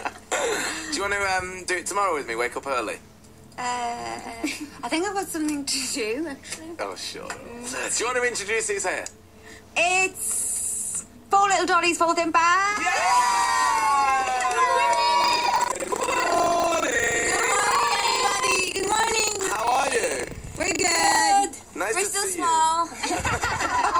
do you want to um, do it tomorrow with me? Wake up early? Uh, I think I've got something to do, actually. Oh, sure. Do you want to introduce who's here? It's Four Little Dollies, Fourth Impact. Good morning! Good morning, everybody. Good morning. How are you? We're good nice We're still small. is